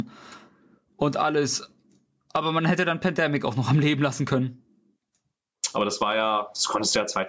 Und alles. Aber man hätte dann Pandemic auch noch am Leben lassen können. Aber das war ja, das konntest du ja